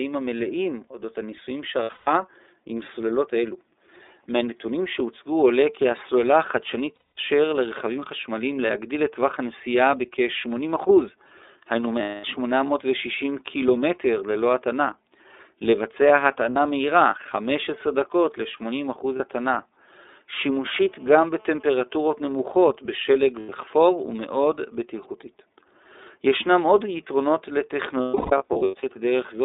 המלאים אודות הניסויים שערכה עם סוללות אלו. מהנתונים שהוצגו עולה כי הסוללה החדשנית תאפשר לרכבים חשמליים להגדיל את טווח הנסיעה בכ-80%, היינו מעל 860 קילומטר ללא הטענה. לבצע הטענה מהירה, 15 דקות ל-80% הטענה. שימושית גם בטמפרטורות נמוכות, בשלג וכפור, ומאוד בטיחותית. ישנם עוד יתרונות לטכנולוגיה פורצת דרך זו.